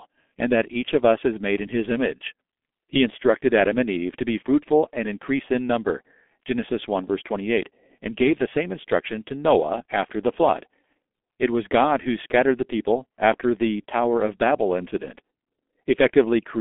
and that each of us is made in his image. He instructed Adam and Eve to be fruitful and increase in number. Genesis 1 verse 28 and gave the same instruction to Noah after the flood. It was God who scattered the people after the Tower of Babel incident, effectively